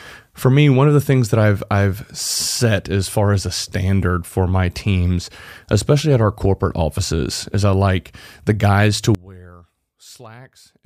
for me, one of the things that I've I've set as far as a standard for my teams, especially at our corporate offices, is I like the guys to wear slacks